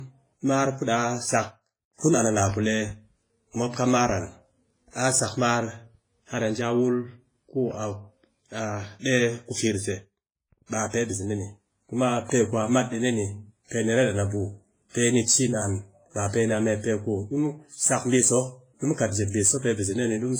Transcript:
mar ku daa sak ɓe tun an a laa ku lee mop kam mar an, daa sak mar har a ji a wul ku a ku a dee ku fir se ɓe a pe bise dee ni, kuma mop tɨ pe ku a mat ɗi dee ni, pee ni ret an a buu, pe ni cin an, ba pe ni a mee pe ku, di mu sak bii so, ɗi mu kat jep bii so pe bise di mu